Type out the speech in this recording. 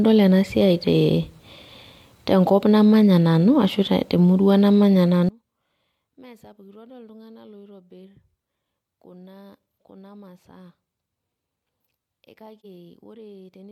adol ena siai tee tenkop namanya nanu ashu te temurua namanya nanu. Mee sapuk itu adol iltung'anak loitobir kuna kuna masaa kake ore tenilo